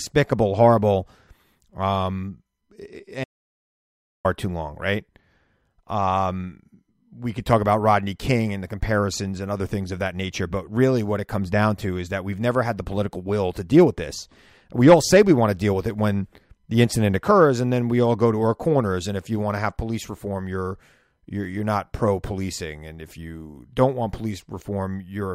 despicable, horrible, um, and far too long, right? Um, we could talk about Rodney King and the comparisons and other things of that nature, but really what it comes down to is that we've never had the political will to deal with this. We all say we want to deal with it when the incident occurs, and then we all go to our corners. And if you want to have police reform, you're you're you're not pro policing, and if you don't want police reform, you're a